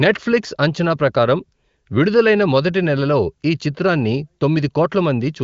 Netflix అంచనా ప్రకారం, విడుదలైన మొదటి నెలలో ఈ చిత్రాన్ని తొమ్మిది కోట్ల మంది